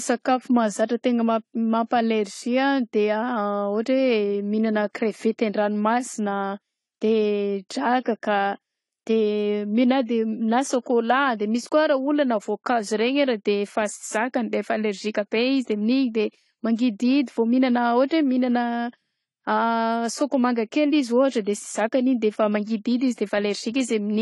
sakafo mahazatra tegna mampa-alergie de ohatra hoe mihignana krevety andranomasina de drakaka de mena de na sôkôla de misy ko ary olona na voankazo regny ary de efa sy zakagny de efa alergique be izy amign'igny de magidihidy vao mihignana ôhatra hoe mihingana a sakoa manga kely izy ôhatra de tsy zakagny igny de efa mangihidy izy de efa alergika izy aming'iny,